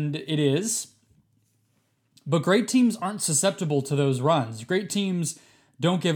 it is. But great teams aren't susceptible to those runs. Great teams don't give